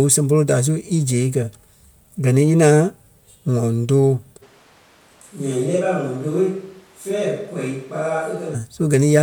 sɛŋ-polo da su í ziɣe kɛ. Gɛ ni í ŋaŋ ŋɔŋ tòo. Nyaŋ ílɛɛ pâi ŋɔŋ tóo fɛ̂ɛ kɔi kpala e kɛ̀ naa, so gɛ ni ya